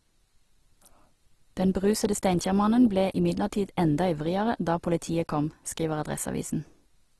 Den berusede Steinkjer-mannen ble imidlertid enda ivrigere da politiet kom , skriver Adresseavisen.